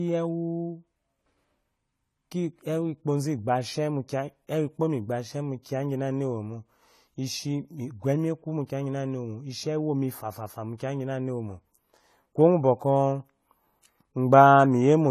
kiyewu uwe ikoimic igba shé mu kiya inagina iwomo mo, ishi iguml ekwu mu kiya, inagina iwomo, ishi ewu iwomi fafa mi inagina iwo mo, kuwo ngubwɔkwɔ gba mu iyemo